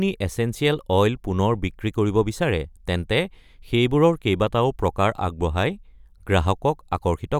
essential oil পুনৰ বিক্ৰী কৰিব বিচাৰে তেন্তে সেইবোৰৰ কেইবাটাও প্ৰকাৰ আগবঢ়াই গ্ৰাহকক আকৰ্ষিত